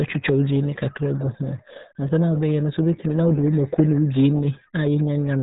waatwitwa wo gyeene kakra aagu ho, ansa na no na wobɛyɛ no nso wobɛtumi aadikan de wo gyeene ne wo mako a yɛnnyaa